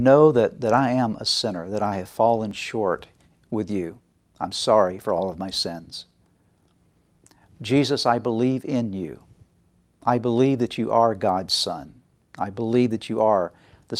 know that, that I am a sinner, that I have fallen short with you. I'm sorry for all of my sins. Jesus, I believe in you. I believe that you are God's Son. I believe that you are the